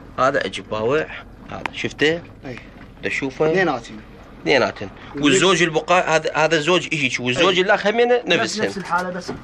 هذا اجباوع هذا شفته؟ اي تشوفه؟ اثنيناتهم اثنيناتهم والزوج البقاء هذا هذا زوج هيك والزوج إيه. الاخر همين نفسهم نفس الحاله بس